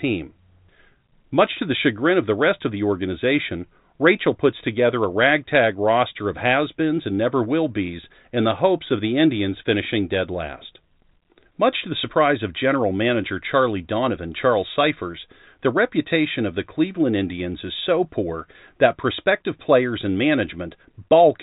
team. Much to the chagrin of the rest of the organization, Rachel puts together a ragtag roster of has beens and never will bees in the hopes of the Indians finishing dead last. Much to the surprise of general manager Charlie Donovan, Charles Cyphers, the reputation of the Cleveland Indians is so poor that prospective players and management balk